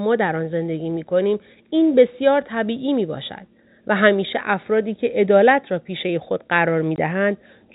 ما در آن زندگی می کنیم این بسیار طبیعی می باشد و همیشه افرادی که عدالت را پیشه خود قرار می دهند